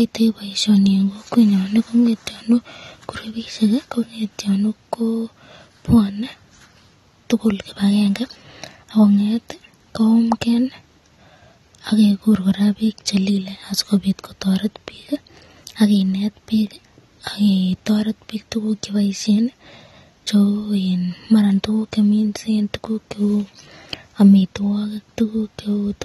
boishoni en kokwenyon kong'etyonu kurubishek kong'etyonu ko bwonee tukul kibakenge ak kongeet koyumkee akekur kora biik chelile asikobit kotoret biik ak kinet biik ak ketoret biik tukuk cheboishen cheuu maran tukuk cheminsen, tukuk cheuu amitwokik, tukuk cheuu akot